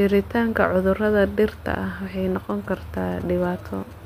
Jiritaanka cudurrada dhirta waxay noqon kartaa dhibaato.